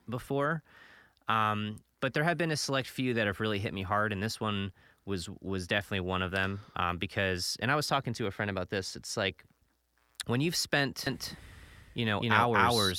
before. Um, but there have been a select few that have really hit me hard, and this one was was definitely one of them um, because and I was talking to a friend about this. It's like when you've spent you know hours,